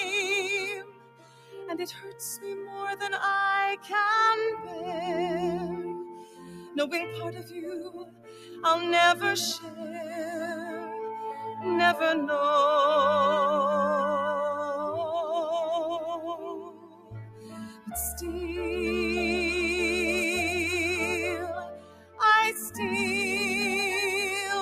knowing part of you I'll never share, never know.